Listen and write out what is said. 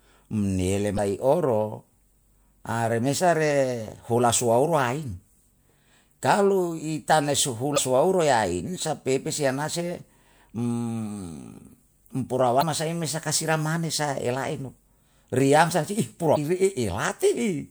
um niele masai i oro, remesa re hula suwauru ain. Kalu itane suhula suwauru yain sapepe si anase umpurawane masa imme saka sira mane sa'a elae mo riyam sa si ih pulawane re'e elate'e,